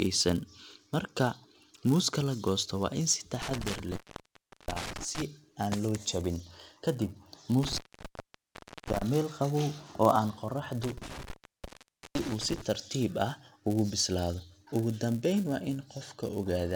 geysan. Marka muuska la goosto, waa in si aan loo jabin. Kadib, meel qabow oo aan qorraxdu tartiib ah ugu bislaado. Ugu dambeyn, waa in qofku ogaadaa